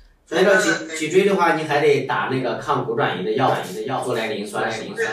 所以说脊脊椎的话，你还得打那个抗骨转移的药，物，唑来磷酸什么之